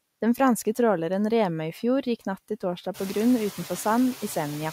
Den franske tråleren «Remøyfjord» gikk natt til torsdag på grunn utenfor Sand i Senja.